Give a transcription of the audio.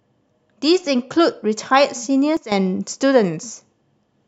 these include retired seniors and students